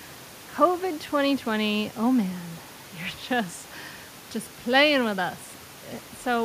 COVID 2020, oh man, you're just just playing with us. So